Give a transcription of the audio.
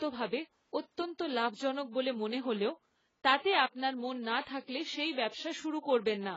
অত্যন্ত লাভজনক বলে মনে হলেও, তাতে আপনার মন না থাকলে সেই ব্যবসা শুরু করবেন না।